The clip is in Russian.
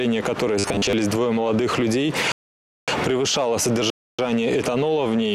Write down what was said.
которой скончались двое молодых людей, превышала содержание этанола в ней